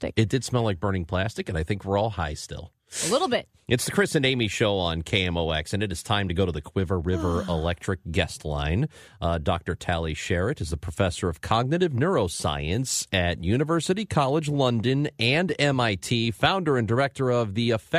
It did smell like burning plastic and I think we're all high still. A little bit. It's the Chris and Amy show on KMOX, and it is time to go to the Cuivre River Electric guest line. Uh, Dr. Tali Sharot is a professor of cognitive neuroscience at University College London and MIT, founder and director of the